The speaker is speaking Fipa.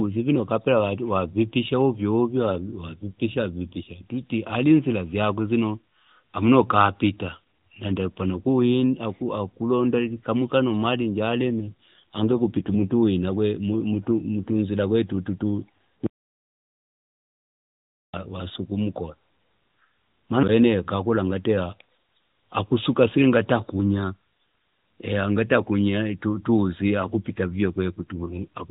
vino akapela wavipishawa ovyo ovyo apitisha pisha alinzila zyakwe zino akapela akupita nandi pano aakuwinda akulonda kamwi kano wandi aleme ange akupita mutunzila kwne tu- tu- tutu wasuka umukola wene akapela akausuka sile ngati akunya utuuzi akupita vivyokwene ange